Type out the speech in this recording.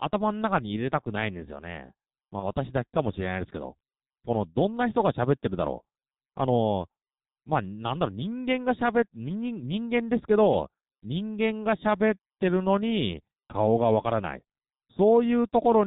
頭の中に入れたくないんですよね。ま私だけかもしれないですけど。この、どんな人が喋ってるだろう。あの、まあなんだろう、人間が喋、人人間ですけど、人間が喋ってるのに顔がわからない。そういうところ